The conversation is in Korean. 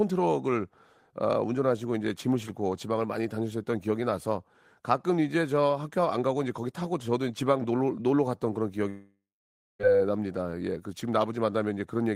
트럭을 아, 운전하시고 이제 짐을 싣고 지방을 많이 다니셨던 기억이 나서 가끔 이제 저 학교 안 가고 이제 거기 타고 저도 지방 놀러, 놀러 갔던 그런 기억이 예, 납니다. 예, 그 지금 나버지 만나면 이제 그런